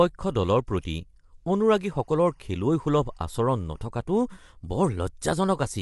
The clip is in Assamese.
বিপক্ষ দলৰ প্ৰতি অনুৰাগীসকলৰ খেলুৱৈসুলভ আচৰণ নথকাটো বৰ লজ্জাজনক